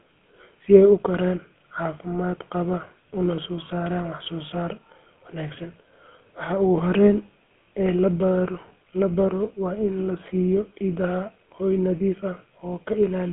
si ay u koraan caafimaad qaba una soo saaraan wax-soo-saar wanaagsan. Waxa ugu horreeya ee la baro waa in la siiyo idaha hoy nadiif ah oo ka ilaaliya